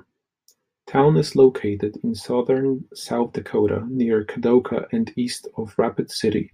Town is located in southern South Dakota near Kadoka and east of Rapid City.